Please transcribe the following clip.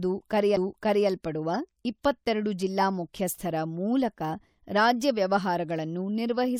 ಕರೆಯಲ್ಪಡುವ ಇಪ್ಪತ್ತೆರಡು ಜಿಲ್ಲಾ ಮುಖ್ಯಸ್ಥರ ಮೂಲಕ ರಾಜ್ಯ ವ್ಯವಹಾರಗಳನ್ನು